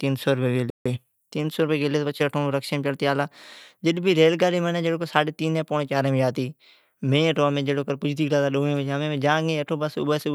تین سئو روپئی گیلی۔ جڈ بھی ریل گاڈیم جاڑین ھلی۔ مین ڈووین بجی پجلا ائین اٹھو اباسیا